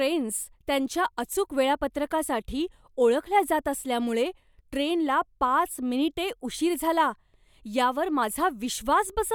trains त्यांच्या अचूक वेळापत्रकासाठी ओळखल्या जात असल्यामुळे ट्रेनला पाच मिनिटे उशीर झाला यावर माझा विश्वास बसत